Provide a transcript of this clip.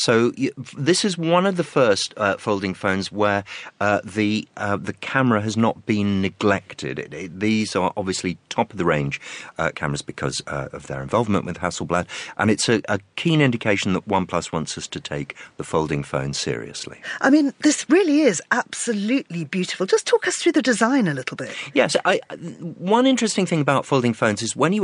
So this is one of the first uh, folding phones where uh, the uh, the camera has not been neglected. It, it, these are obviously top of the range uh, cameras because uh, of their involvement with Hasselblad, and it's a, a keen indication that OnePlus wants us to take the folding phone seriously. I mean, this really is absolutely beautiful. Just talk us through the design a little bit. Yes, I, one interesting thing about folding phones is when you